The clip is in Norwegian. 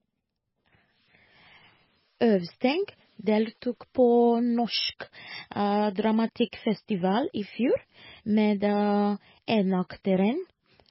Øvsteng deltok på Norsk Dramatikkfestival i fjor, med enakteren